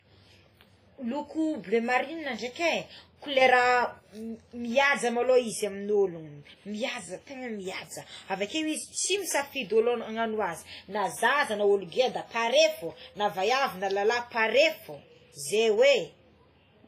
Loko bleu marina ndraiky kolera mihaja malôha izy amin'ologno, mihaja tegna miady avake izy tsy misafidy olo hagnano azy na zaza na olo ngeda pare fô na vaiavy na lalah pare fô zay hoe.